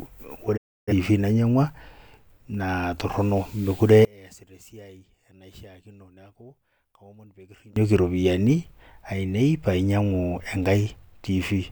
ore tiifi nainyang'ua naa torrono mekure easita esiai naishiakino neaku kaomon pee kirrinyoki iropiani ainei paainyang'u engai tiifi.